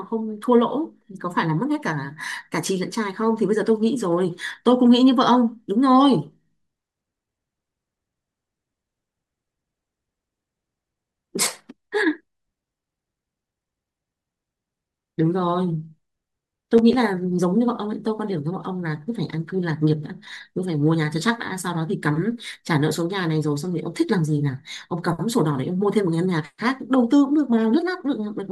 mà không thua lỗ thì có phải là mất hết cả cả chì lẫn chài không? Thì bây giờ tôi nghĩ rồi, tôi cũng nghĩ như vợ ông. Đúng rồi, đúng rồi. tôi nghĩ là giống như bọn ông ấy, tôi quan điểm với bọn ông là cứ phải an cư lạc nghiệp đã cứ phải mua nhà cho chắc đã sau đó thì cắm trả nợ số nhà này rồi xong thì ông thích làm gì là ông cắm sổ đỏ để ông mua thêm một căn nhà khác đầu tư cũng được mà lướt lát cũng được, được